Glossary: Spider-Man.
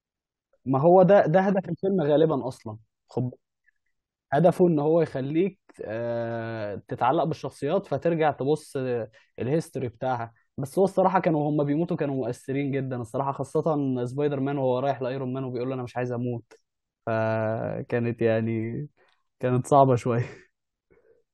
ما هو ده ده هدف الفيلم غالبا اصلا خد هدفه ان هو يخليك آه، تتعلق بالشخصيات فترجع تبص آه، الهيستوري بتاعها بس هو الصراحه كانوا هم بيموتوا كانوا مؤثرين جدا الصراحه خاصه سبايدر مان وهو رايح لايرون مان وبيقول له انا مش عايز اموت فكانت يعني كانت صعبه شويه